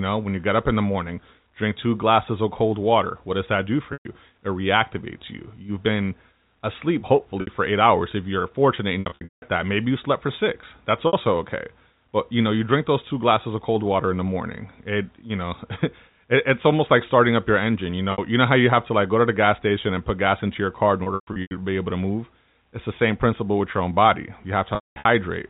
know when you get up in the morning drink two glasses of cold water what does that do for you it reactivates you you've been asleep hopefully for eight hours if you're fortunate enough to get that maybe you slept for six that's also okay but you know you drink those two glasses of cold water in the morning it you know it, it's almost like starting up your engine. You know, you know how you have to like go to the gas station and put gas into your car in order for you to be able to move. It's the same principle with your own body. You have to rehydrate.